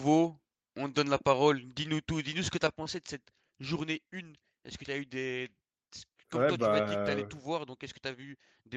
nouveau. On te donne la parole. Dis-nous tout. Dis-nous ce que t'as pensé de cette journée 1. Est-ce que t'as eu des. Comme toi, tu m'as dit que bah, t'allais tout voir, donc est-ce que t'as vu des beaux matchs